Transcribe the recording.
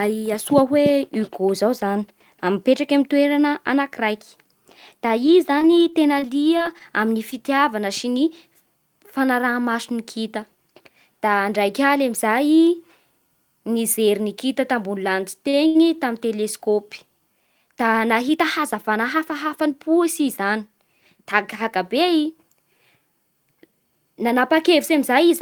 antsoa hoe Hugo zao zany, mipetraka main'ny toerana anakiraiky. Da i zany tena lia amin'ny fitiavana sy ny fanaraha maso ny kita. Da ndraiky haly amin'izay i nijery ny kita tambony lanitsy teny tamin'ny teleskôpy. Da nahita hàzavana hafahafa nipiotsy i zany, da gaga be i. Nanapakevitsy amin'izay